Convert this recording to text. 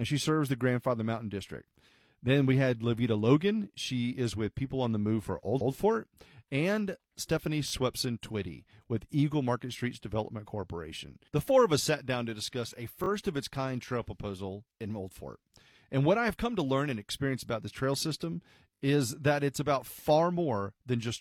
and she serves the Grandfather Mountain District. Then we had Levita Logan. She is with People on the Move for Old Fort, and Stephanie Swepson Twitty with Eagle Market Streets Development Corporation. The four of us sat down to discuss a first of its kind trail proposal in Old Fort. And what I have come to learn and experience about this trail system is that it's about far more than just